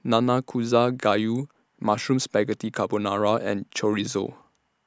Nanakusa Gayu Mushroom Spaghetti Carbonara and Chorizo